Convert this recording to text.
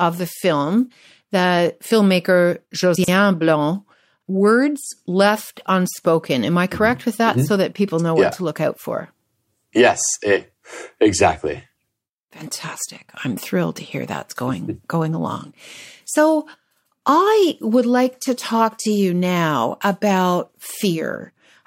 of the film, the filmmaker Josiane Blanc, Words Left Unspoken. Am I correct with that? Mm-hmm. So that people know yeah. what to look out for. Yes, exactly. Fantastic. I'm thrilled to hear that's going going along. So I would like to talk to you now about fear.